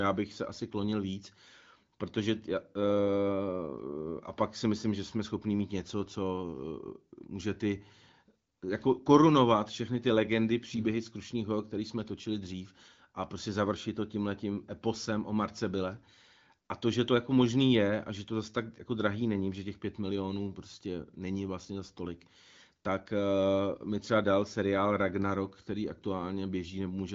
já bych se asi klonil víc, protože a pak si myslím, že jsme schopní mít něco, co může ty jako korunovat všechny ty legendy, příběhy z Krušního, který jsme točili dřív a prostě završit to tímhletím eposem o Marce Bile. A to, že to jako možný je a že to zase tak jako drahý není, že těch pět milionů prostě není vlastně za tolik, tak uh, mi třeba dal seriál Ragnarok, který aktuálně běží, nebo můžete